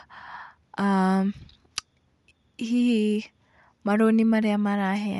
hihi marũni marĩa maraheana